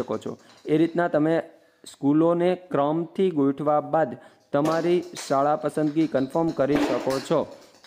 શકો છો એ રીતના તમે સ્કૂલોને ક્રમથી ગોઠવા બાદ તમારી શાળા પસંદગી કન્ફર્મ કરી શકો છો